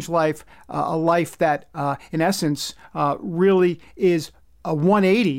life, uh, a life that, uh, in essence, uh, really is a 180